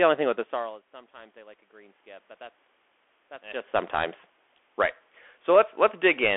the only thing with Yssaril is sometimes they like a green skip, but that's that's eh. just sometimes. So let's let's dig in.